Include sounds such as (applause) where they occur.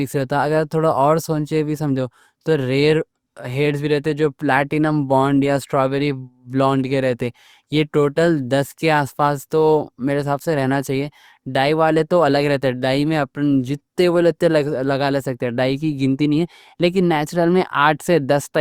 مکس رہتا. اگر تھوڑا اور سوچے بھی سمجھو تو (hesitation) ریئر ہیئرز بھی رہتے، جو پلاٹینم بلونڈ یا اسٹرابیری بلونڈ کے رہتے. یہ ٹوٹل دس کے آس پاس تو میرے حساب سے رہنا چاہیے. ڈائی والے تو الگ رہتے، ڈائی میں اپن جتے وہ لگا لے سکتے. ڈائی کی گنتی نہیں ہے، لیکن نیچرل میں آٹھ سے دس